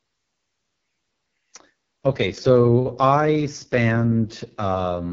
Okay, so I spent um,